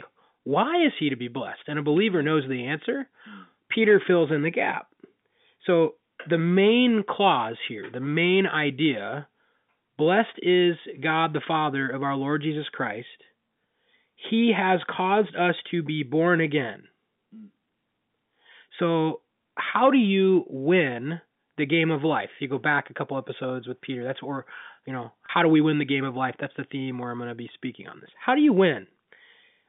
why is he to be blessed? And a believer knows the answer. Peter fills in the gap. So, the main clause here, the main idea Blessed is God the Father of our Lord Jesus Christ. He has caused us to be born again. Hmm. So, how do you win the game of life? If you go back a couple episodes with Peter, that's where, you know, how do we win the game of life? That's the theme where I'm going to be speaking on this. How do you win?